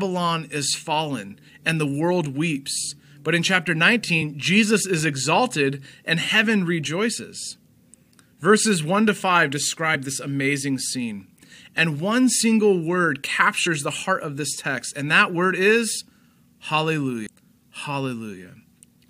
Babylon is fallen, and the world weeps. But in chapter 19, Jesus is exalted, and heaven rejoices. Verses 1 to 5 describe this amazing scene. And one single word captures the heart of this text, and that word is Hallelujah. Hallelujah.